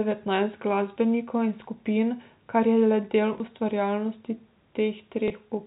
devetnajst glasbenikov in skupin, kar je le del ustvarjalnosti teh treh